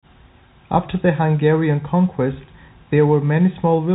After the Hungarian Conquest, there were many small